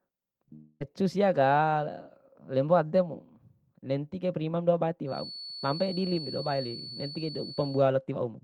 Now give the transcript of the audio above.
kecu siaka lembo adem, nenti kai rimamu dua bae ti waum, tamba ede dua bae wali nenti kae upa mboa lalo tiwaum.